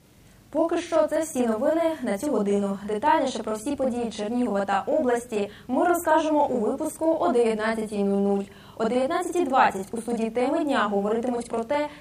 Поки що це всі новини на цю годину. Детальніше про всі події Чернігова та області ми розкажемо у випуску о 19.00. О 19.20 у студії теми дня говоритимуть про те,